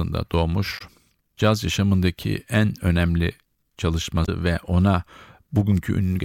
yılında doğmuş. Caz yaşamındaki en önemli çalışması ve ona bugünkü ününü